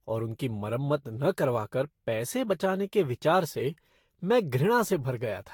और उनकी मरम्मत न करवा कर पैसे बचाने के विचार से मैं घृणा से भर गया